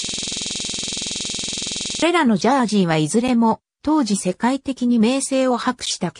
種れらのジャージーはいずれも当時世界的に名声を博した